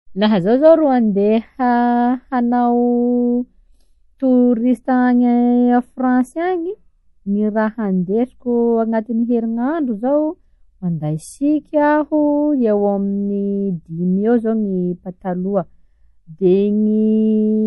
Laha zaho zô ro handeha hanao touriste agny à France agny, gny raha ndesiko agnatin'ny herignandro zao: manday siky aho eo amin'ny eo dimy zao gny pataloha, de gny